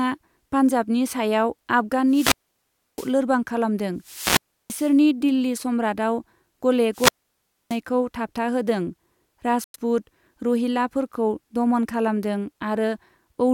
पान्जाबनि सायाव आफगाननि लोरबां खालामदों, दिल्ली सम्राटआव गले गाग्लोबनायखौ थाबथाहोदों, राजपुत, रहिलाफोरखौ दमन खालामदों आरो